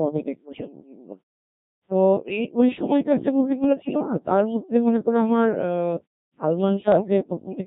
কবে দেখবো সেই মুভিগুলো তো এই ওই সময়কার যে মুভিগুলো ছিল না তার মধ্যে মনে করো আমার আহ, সালমান শাহ যে প্রথম